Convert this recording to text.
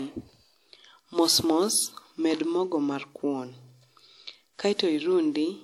mos mos med mogo mar kuon kaito irundi